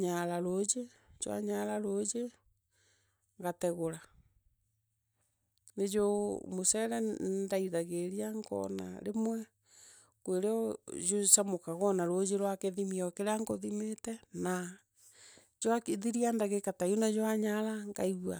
uukanyoara vuuri, uwanyaara vuuji ngategura. niju mucere indaithagiria, nkona rimwe kwirio juchamukaga na ruuji orwa kithimi kiria nkuthimite na jwakinya ndagika iu na jwanyaara, nkaigua